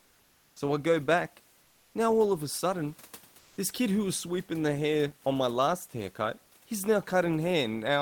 So I go back. Now, all of a sudden, this kid who was sweeping the hair on my last haircut, he's now cutting hair. Now,